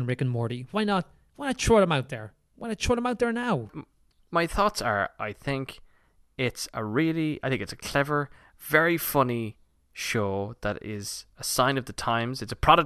on Rick and Morty? Why not? Why not throw them out there? Why not throw them out there now? my thoughts are, I think it's a really, I think it's a clever, very funny show that is a sign of the times. It's a product